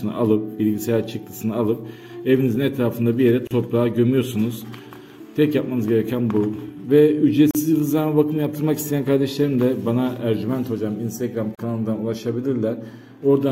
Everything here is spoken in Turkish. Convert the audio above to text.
alıp, bilgisayar çıktısını alıp evinizin etrafında bir yere toprağa gömüyorsunuz. Tek yapmanız gereken bu. Ve ücretsiz yıldız yıldızlarına bakım yaptırmak isteyen kardeşlerim de bana Ercüment Hocam Instagram kanalından ulaşabilirler. Oradan